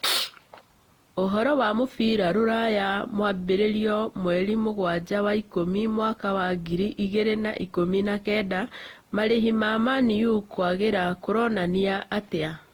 Ũhoro wa mũbira rũraya mwambĩrĩrio mweri mũgwanja wa-ikũmi Mwaka wa ngiri igĩrĩ na ikũmi na kenda: marĩhi ma Man-U kwagĩra kũronania atĩa?